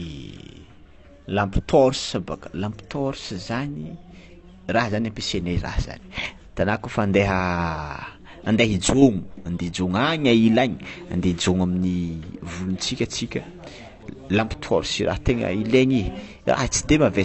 Lampy tôrse bôka lampy tôrse zany raha zany ampiasainay raha zany, anao kôfa andeha handeha hijogno ande hijogno any anila any handeha hijongo amin'ny volintsika tsika lampy tôrse raha tegna ilaigny raha tsy